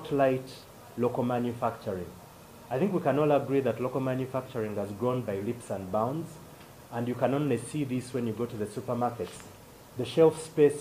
spotlight local manufacturing. I think we can all agree that local manufacturing has grown by leaps and bounds, and you can only see this when you go to the supermarkets the shelf space